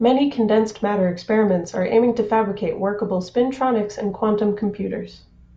Many condensed matter experiments are aiming to fabricate workable spintronics and quantum computers.